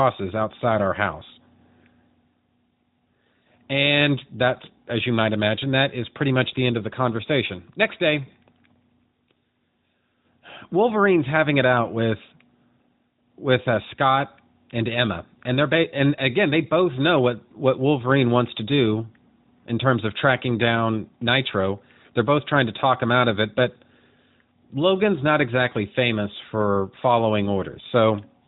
crosses outside our house. And that's, as you might imagine, that is pretty much the end of the conversation. Next day, Wolverine's having it out with with uh, Scott and Emma, and they're ba- and again they both know what what Wolverine wants to do in terms of tracking down Nitro. They're both trying to talk him out of it, but Logan's not exactly famous for following orders. So